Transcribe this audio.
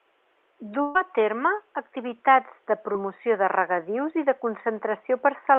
Du a terme activitats de promoció de regadius i de concentració